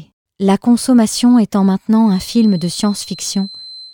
La consommation étant maintenant un film de science-fiction,